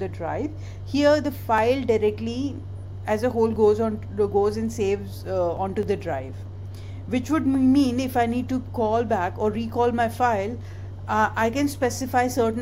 the drive here the file directly as a whole goes on goes and saves uh, onto the drive which would mean if i need to call back or recall my file uh, i can specify certain